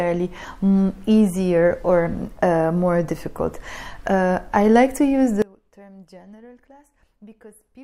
mm, easier or uh, more difficult. Uh, I like to use the